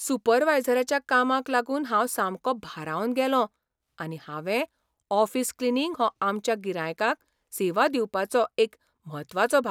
सुपरवायझराच्या कामाक लागून हांव सामको भारावन गेलों आनी हांवें ऑफिस क्लिनींग हो आमच्या गिरायकांक सेवा दिवपाचो एक म्हत्वाचो